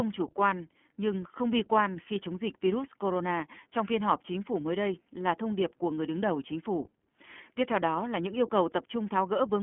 chủ quan nhưng không bi quan khi chống dịch virus corona trong phiên họp chính phủ mới đây là thông điệp của người đứng đầu chính phủ. Tiếp theo đó là những yêu cầu tập trung tháo gỡ vướng